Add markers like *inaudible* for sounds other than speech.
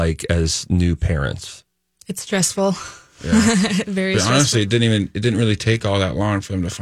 like as new parents. It's stressful. Yeah. *laughs* Very. But stressful. honestly, it didn't even it didn't really take all that long for them to